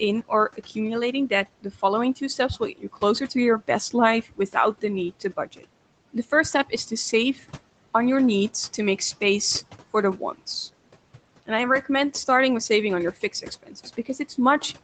in or accumulating debt, the following two steps will get you closer to your best life without the need to budget. The first step is to save on your needs to make space for the wants. And I recommend starting with saving on your fixed expenses because it's much